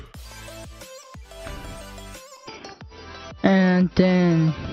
And then